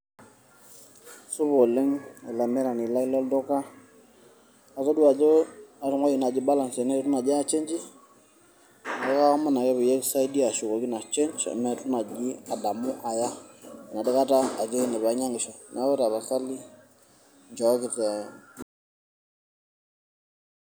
Supa oleng olamerani lai lolduka atodua ajo atung'uai naaji balance tene eitu naaji aya chenchi neeku kaomonu pee kisaidia ashukoki ina chenchi amu eitu naaji adamu aya ,enadiikata atiiene pee ainyiang'isho neeku tapasali njooki tenkoitoi